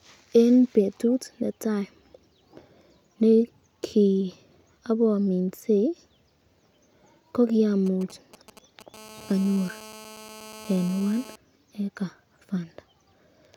eng betut netai ne ki apaminsei ko kiamuch anyor en one hecter fund